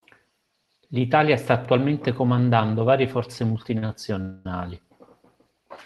L'Italia sta attualmente comandando varie forze multinazionali.